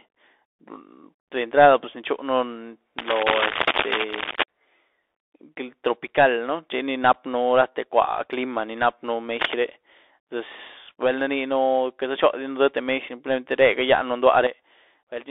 de entrada puz ni chunú loóh este tropical ¿no?, ni nap'ën rate cwua clima ni nap'ën mejy re, puz balna inyieën chodizën dyíéte mejy, simplemente re cagyianën ndua re, bal